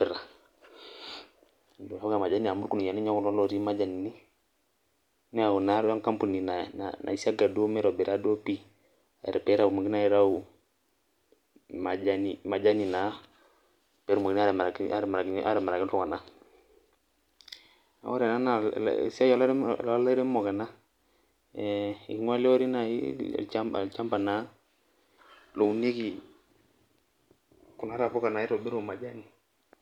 Intapuka emajani amu irkuniyiani nye kulo otii majanini, neeu naa atua enkampuni nai siaga duo mitobira duo pi. Petumoki naa aitau majani naa. Petumokini atimiraki iltung'anak. Ore ena naa esiai olairemok ena. Ing'ua ele ori nai olchamba naa lounieki kuna tapuka naitobiru majani.